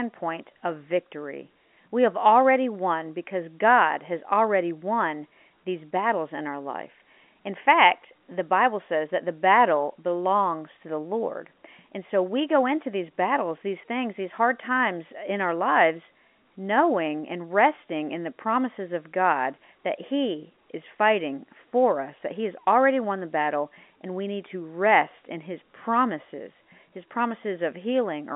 standpoint of victory. We have already won because God has already won these battles in our life. In fact, the Bible says that the battle belongs to the Lord. And so we go into these battles, these things, these hard times in our lives, knowing and resting in the promises of God that He is fighting for us, that He has already won the battle, and we need to rest in His promises His promises of healing